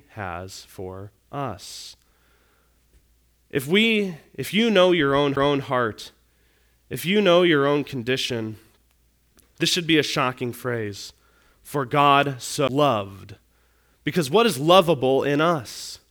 has for us. If we, if you know your own heart, if you know your own condition, this should be a shocking phrase. For God so loved. Because what is lovable in us?